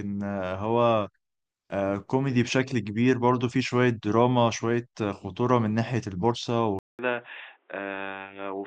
آه، هو آه، كوميدي بشكل كبير برضو فيه شوية دراما شوية خطورة من ناحية البورصة وكده آه،